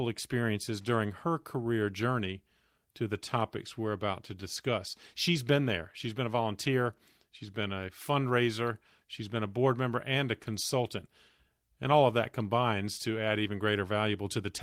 experiences during her career journey to the topics we're about to discuss. She's been there, she's been a volunteer, she's been a fundraiser, she's been a board member, and a consultant. And all of that combines to add even greater value to the